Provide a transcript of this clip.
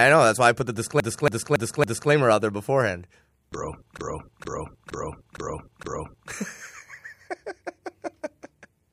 know. That's why I put the disclaimer out there beforehand, bro.